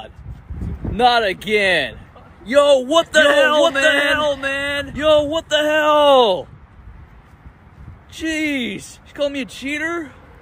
Not again. Yo, what the hell, man? Yo, what the hell? Jeez. You call me a cheater?